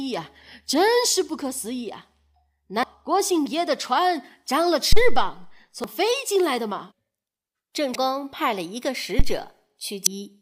议啊！真是不可思议啊！难道郭姓爷的船长了翅膀，从飞进来的吗？”郑功派了一个使者去见一，